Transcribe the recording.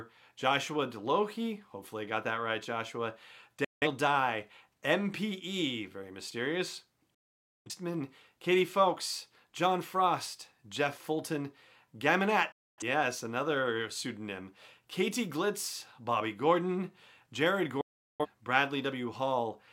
Joshua DeLohi, hopefully I got that right, Joshua, Daniel Dye, MPE, very mysterious, Eastman, Katie Folks, John Frost, Jeff Fulton, Gaminette, yes, another pseudonym, Katie Glitz, Bobby Gordon, Jared Bradley W. Hall,